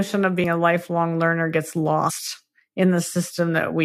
notion of being a lifelong learner gets lost in the system that